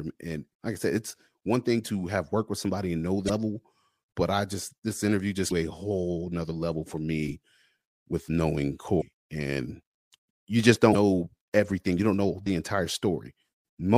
And like I said, it's one thing to have worked with somebody and know level, but I just this interview just a whole nother level for me with knowing Cory. And you just don't know everything. You don't know the entire story. Most